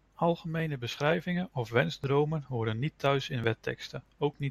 Algemene beschrijvingen of wensdromen horen niet thuis in wetteksten, ook niet